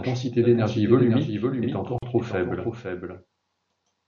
la densité d’énergie volumique est encore trop faible.